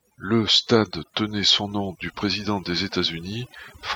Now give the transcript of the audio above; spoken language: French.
Le stade tenait son nom du président des États-Unis